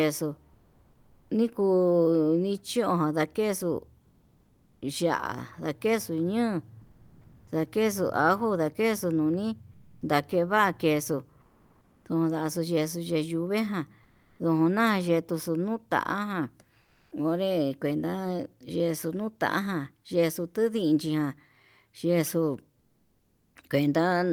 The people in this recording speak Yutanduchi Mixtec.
yexuu, nikuu nechón ján ndakexuu ya'á ndakexu ñuon ndakexuu ajo ndakexuu nuni, ndoke va'a quesu kundani ndaxo yexo ndei nduvijan nduna ye'e yetuxuu nutaján onre kuenta yexuu nuu ndján yexuu tendichi ña'a yexuu kuenta